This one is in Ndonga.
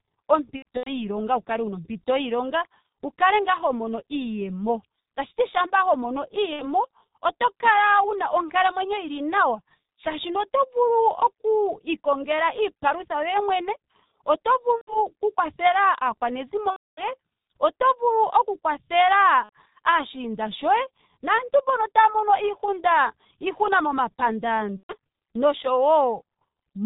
ompito yiilonga. wu kale wuna ompito yiilonga. wu kale ngaa ho mono iiyemo. Tashiti shampa ho mono iiyemo. oto kala wuna onkalamwenyo yili nawa. molwaashoka oto vulu oku ikongela iipalutha yoye mwene. oto vulu oku kwathela aakwanezimo oto vulu oku kwathela aashiinda yoye, naantu mboka taa mono iikunda iihuna momapandaanda oshowo